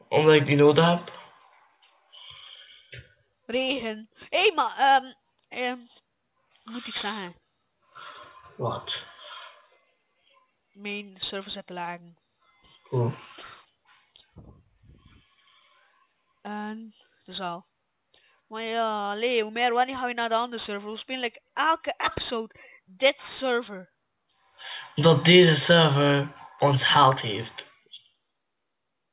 Omdat ik die nodig heb. Regen. Hé, hey, maar, um, Um, moet ik zeggen. Wat? Mijn server zit te lagen. Oh. En, ehm, de is al. Maar ja, Leo, hoe meer wanneer gaan we naar de andere server? We spelen ik elke episode dit server. Dat deze server ons haalt heeft.